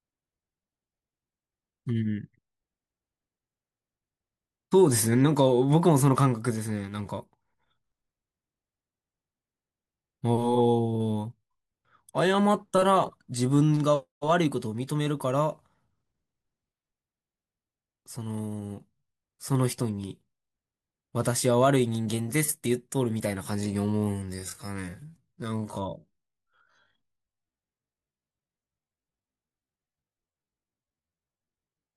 うん。そうですね。なんか、僕もその感覚ですね。なんか、おー、謝ったら自分が悪いことを認めるから、その、その人に、私は悪い人間ですって言っとるみたいな感じに思うんですかね。なんか、